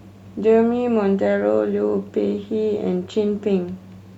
Jeremy Monteiro Liu Peihe and Chin Peng